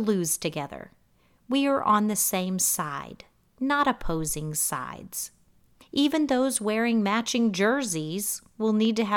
lose together. We are on the same side, not opposing sides even those wearing matching jerseys will need to have